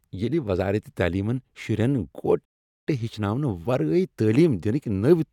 ییلہِ وزارت تعلیمن شُرین گوٹہٕ ہیٚچھناونہٕ ورٲے تعلیٖم دِنٕکۍ نٔوۍ